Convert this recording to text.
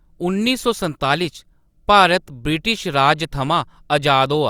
उन्नी सौ संताली च भारत ब्रिटिश राज थमां अजाद होआ।